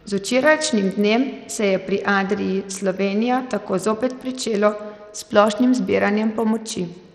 Z včerajšnjim dnem se je pri Adri Slovenija tako zopet pričelo z splošnim zbiranjem pomoči.